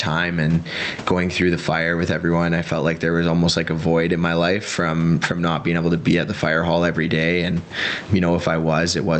time and going through the fire with everyone i felt like there was almost like a void in my life from from not being able to be at the fire hall every day and you know if i was it